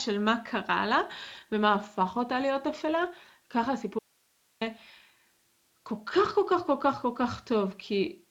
של מה קרה לה ומה הפך אותה להיות אפלה, ככה הסיפור יהיה כל כך כל כך כל כך כל כך טוב כי